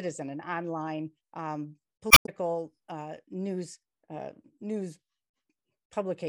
Citizen, an online um, political uh, news uh, news publication.